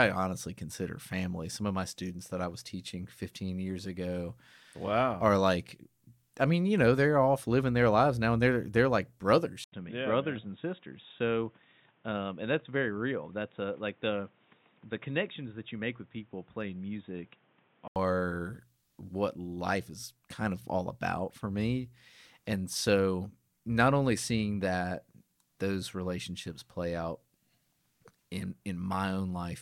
honestly consider family. Some of my students that I was teaching 15 years ago wow. are like I mean, you know, they're off living their lives now, and they're they're like brothers to me, yeah, brothers yeah. and sisters. So, um, and that's very real. That's a like the the connections that you make with people playing music are what life is kind of all about for me. And so, not only seeing that those relationships play out in in my own life,